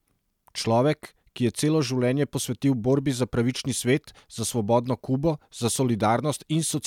Človek, ki je celo življenje posvetil borbi za pravični svet, za svobodno Kubo, za solidarnost in